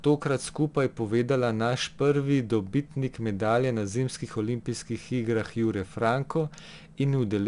tokrat skupaj povedala naš prvi dobitnik medalje na zimskih olimpijskih igrah Jure Franko in